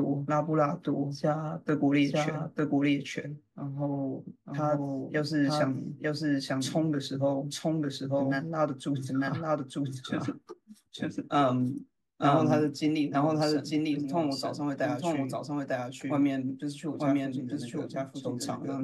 拉布拉多加德国猎犬。然后它要是想冲的时候，很难拉得住它，就是嗯，然后他的精力很旺盛，就是通常我早上会带他去外面，就是去我家附近的那个